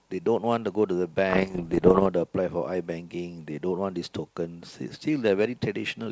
they don't want to go to the bank they dunno how to apply for iBanking they don't want this token it's still very traditional